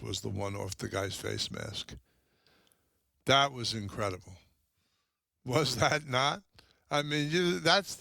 was the one off the guy's face mask. That was incredible. Was that not? I mean, you, that's